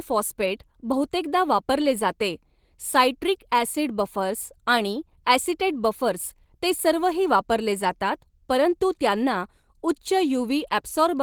phosphate बहुतेकदा वापरले जाते सायट्रिक ॲसिड बफर्स आणि ॲसिटेट बफर्स ते सर्वही वापरले जातात परंतु त्यांना उच्च यूव्ही ॲबसॉर्बन्सची